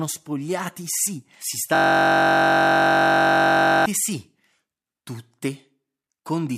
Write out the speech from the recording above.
spogliati, sì, si stavano sì. Tutte